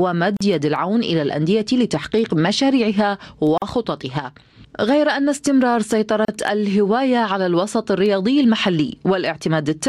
ومد يد العون إلى الأندية لتحقيق مشاريعها وخططها غير أن استمرار سيطرة الهواية على الوسط الرياضي المحلي والاعتماد